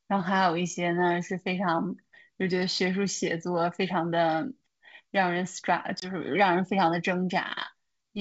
然后还有一些呢是非常就觉得学术写作非常的让人 stra，就是让人非常的挣扎，因